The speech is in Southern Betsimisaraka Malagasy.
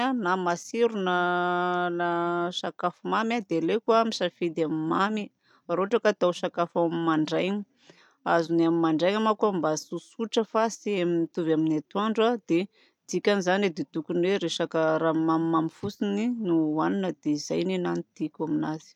na matsiro na sakafo mamy dia aleoko misafidy ny mamy raha ohatra ka atao sakafo amin'ny mandraina. Azony amin'ny mandraina manko mba tsotsotra fa tsy mitovy amin'ny atoandro dia dikany zany dia tokony hoe resaka raha mamimamy fotsiny no ohanina. Dia zay ny anahy no tiako amin'azy.